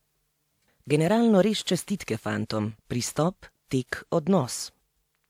Generalno res čestitke fantom, pristop, tek, odnos.